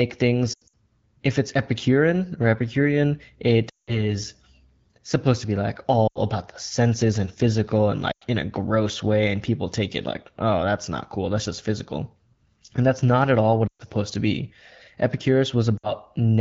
make things if it's epicurean or epicurean it is supposed to be like all about the senses and physical and like in a gross way and people take it like oh that's not cool that's just physical and that's not at all what supposed to be epicurus was about